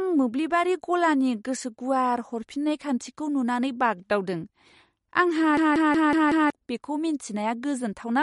मोब्लिबारि गलानि गोसो गुवार हरफिन्नाय खान्थिखौ नुनानै बागदावदों, आंहा बेखौ मिन्थिनाया गोजोनथावना